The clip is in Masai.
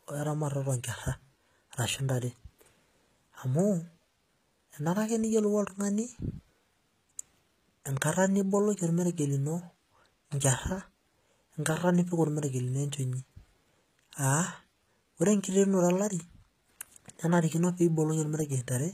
onkera arashu ntare anu enare ake neyiolou oltungani enkata niboloki irmeregeshi nkera ashu enkata nipik ormeregesh lino enchoni aa ore enniterunoto olari kenarikino pibololi ormeregesh ntare